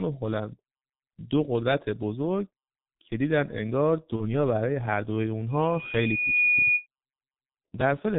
و هلند دو قدرت بزرگ که دیدن انگار دنیا برای هر دوی اونها خیلی کوچیکه. در سال